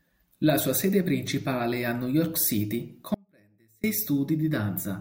La sua sede principale a New York City sei studi di danza.